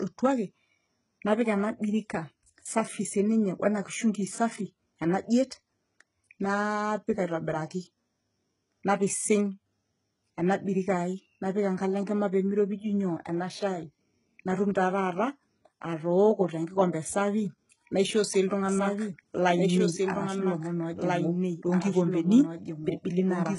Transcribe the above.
nadotu ake napik ena birika safi sininye wena kishungi safi enajiet naapik aitobiraki napising ena birika ai napik enkalo enkima pemiropiju nyoo ena shai natum taa taata atooko tenkikombe sapi naishoo sii iltung'anak lainei arashu ilomon ojing'u tonkikombeni mpirbili nara